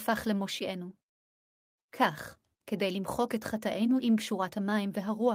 הפך למושיענו. כך, כדי למחוק את חטאינו עם בשורת המים והרוח,